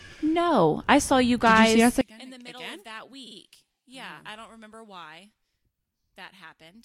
No, I saw you guys you again, in the middle again? of that week. Yeah, um. I don't remember why that happened.